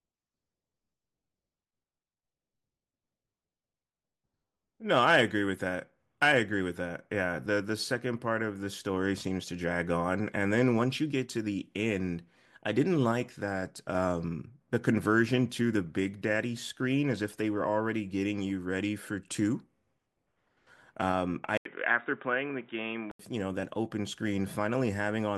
No, I agree with that. I agree with that. Yeah, the the second part of the story seems to drag on, and then once you get to the end, I didn't like that um the conversion to the Big Daddy screen as if they were already getting you ready for two. Um, I after playing the game with, you know, that open screen, finally having on